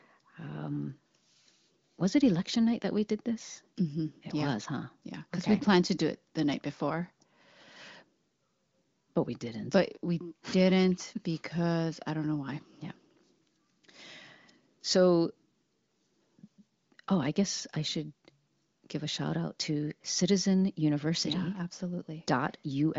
Um, was it election night that we did this? Mm-hmm. It yeah. was, huh? Yeah, because okay. we planned to do it the night before. But we didn't. But we didn't because I don't know why. Yeah. So, oh, I guess I should give a shout out to Citizen University. Yeah, absolutely. Dot